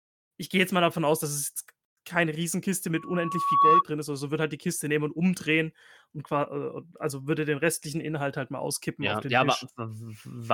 Ich gehe jetzt mal davon aus, dass es keine Riesenkiste mit unendlich viel Gold drin ist, also würde halt die Kiste nehmen und umdrehen und äh, also würde den restlichen Inhalt halt mal auskippen. Ja, auf den ja aber war,